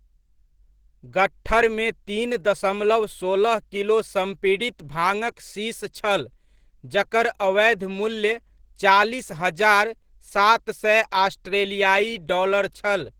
गट्ठरमे तीन दशमलव सोलह किलो संपीडित भाङक शीश छल जकर अवैध मूल्य चालीस हजार, सात सए ऑस्ट्रेलियाइ डॉलर छल।